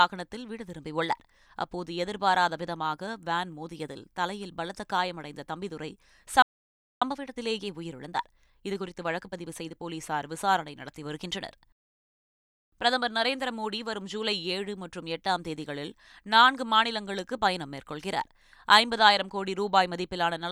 வாகனத்தில் வீடு திரும்பியுள்ளார் அப்போது எதிர்பாராத விதமாக வேன் மோதியதில் தலையில் பலத்த காயமடைந்த தம்பிதுரை சம்பவ இடத்திலேயே உயிரிழந்தார் இதுகுறித்து வழக்கு பதிவு செய்து போலீசார் விசாரணை நடத்தி வருகின்றனர் பிரதமர் நரேந்திர மோடி வரும் ஜூலை ஏழு மற்றும் எட்டாம் தேதிகளில் நான்கு மாநிலங்களுக்கு பயணம் மேற்கொள்கிறார் ஐம்பதாயிரம் கோடி ரூபாய் மதிப்பிலான